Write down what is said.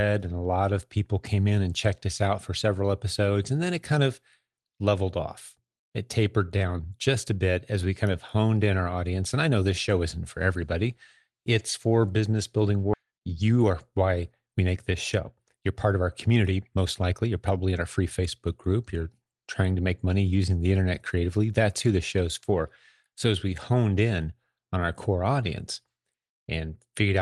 and a lot of people came in and checked us out for several episodes and then it kind of leveled off it tapered down just a bit as we kind of honed in our audience and i know this show isn't for everybody it's for business building warriors you are why we make this show you're part of our community most likely you're probably in our free facebook group you're trying to make money using the internet creatively that's who the show's for so as we honed in on our core audience and figured